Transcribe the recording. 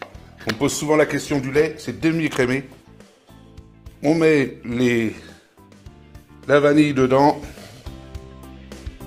On pose souvent la question du lait, c'est demi-écrémé. On met les, la vanille dedans.